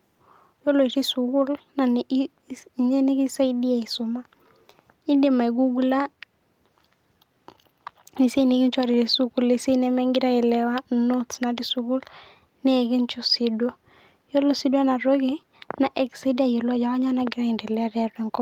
yiolo oshi sukuul, ninye nikisaidia aisoma, indim aigugula esiai nikinchori te sukuul esiai nemeigira aelewa, inotes natii sukuul na kincho sii duo. Yiolo sii duo ena toki, naa ekisaidia ayolou ajo nyoo nagira aendelea tiatua enkop,